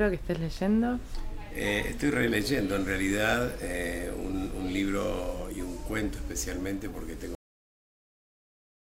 que estés leyendo? Eh, estoy releyendo en realidad un libro cuento especialmente porque tengo